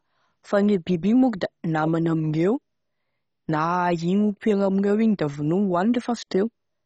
fa gne biby igny izy moa ka da namany amigneo, na igny ompiagny amigneo igny da vonoigny hoanigny lefa avy teo,